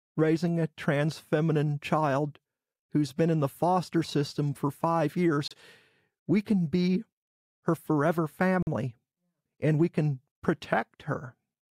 raising a trans feminine child who's been in the foster system for 5 years, we can be her forever family and we can protect her